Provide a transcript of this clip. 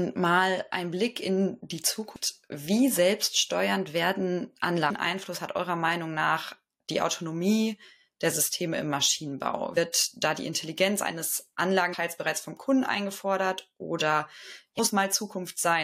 und mal ein Blick in die Zukunft. Wie selbststeuernd werden Anlagen Einfluss hat eurer Meinung nach die Autonomie der Systeme im Maschinenbau? Wird da die Intelligenz eines Anlagenteils bereits vom Kunden eingefordert? Oder ja, muss mal Zukunft sein?